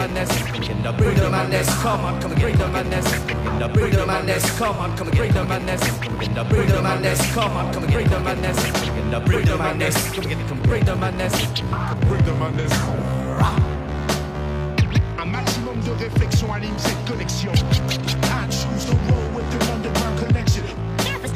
madness, bring the madness, come on, come again. Bring the madness, bring the madness, come on, come again. Bring the madness, bring the madness, come on, come again. Bring the madness, bring the madness, come again. Bring the madness, bring the de Manès. Un maximum de réflexion anime cette connexion. I choose to roll with the underground connection.